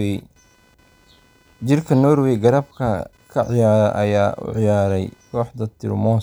jirka Norway garabka ka ciyaara ayaa u ciyaarayay kooxda Tromso.